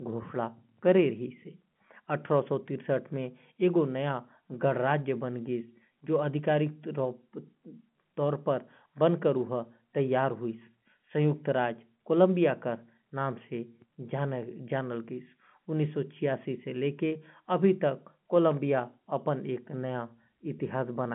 कोलंबिया दक्षिण अमेरिका महाद्वीप के उत्तर-पश्चिमी भाग म स्थित हावय। कोलंबिया के राजधानी बोगोटा हावय। कोलंबिया म दुनिया के दूसरा सबले बड़का स्पेनिश भाषी आबादी हावय। मूल निवासी के अलावा कोलंबिया म पंद्रह वीं सदी म स्पेनिश अउ उन्नीसवीं सदी म अफ्रीकी मनके दौरा करे गे रिहिस। कोलंबिया ल "दक्षिण अमेरिका के प्रवेश द्वार" के रूप म